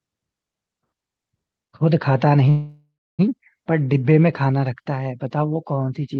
खुद खाता नहीं पर डिब्बे में खाना रखता है बताओ वो कौन सी